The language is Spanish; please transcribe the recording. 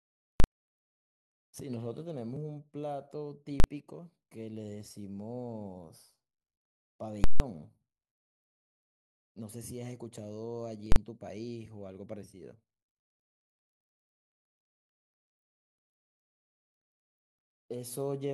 Sí, nosotros tenemos un plato típico que le decimos pabellón. No sé si has escuchado allí en tu país o algo parecido. Eso